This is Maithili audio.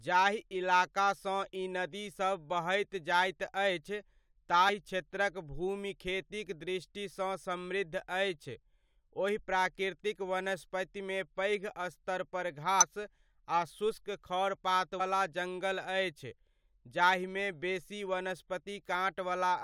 जाहि इलाकासँ ई नदीसभ बहैत जाइत अछि, ताहि क्षेत्रक भूमि खेतीक दृष्टिसँ समृद्ध अछि, ओहि प्राकृतिक वनस्पतिमे पैघ स्तरपर घास आ शुष्क खढ़ पातवला जङ्गल अछि, जाहिमे बेसी वनस्पति काँटवला